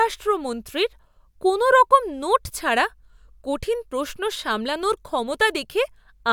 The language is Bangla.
পররাষ্ট্রমন্ত্রীর কোনোরকম নোট ছাড়া কঠিন প্রশ্ন সামলানোর ক্ষমতা দেখে